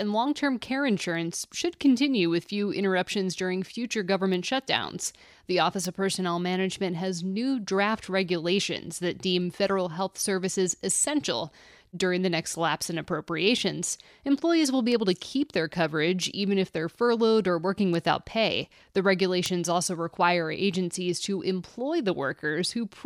and long term care insurance should continue with few interruptions during future government shutdowns. The Office of Personnel Management has new draft regulations that deem federal health services essential during the next lapse in appropriations, employees will be able to keep their coverage even if they're furloughed or working without pay. The regulations also require agencies to employ the workers who